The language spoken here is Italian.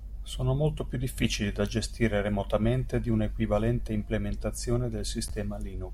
Sono molto più difficili da gestire remotamente di una equivalente implementazione del sistema Linux.